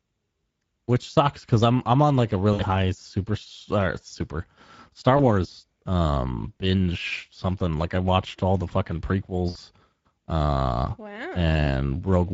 Which sucks because I'm I'm on like a really high super uh, super Star Wars um binge something. Like I watched all the fucking prequels, uh, wow. and Rogue